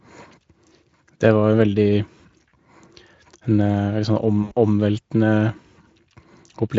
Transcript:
Det var jo veldig en veldig sånn om omveltende